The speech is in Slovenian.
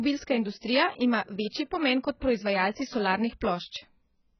Avtomobilska industrija ima večji pomen kot proizvajalci solarnih plošč.